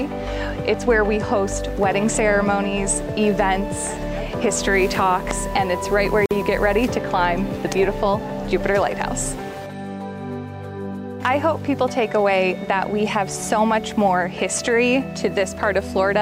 It's where we host wedding ceremonies, events, history talks, and it's right where you get ready to climb the beautiful Jupiter Lighthouse. I hope people take away that we have so much more history to this part of Florida